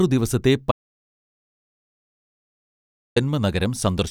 ആറുദിവസത്തെ ജന്മനഗരം സന്ദർശിക്കും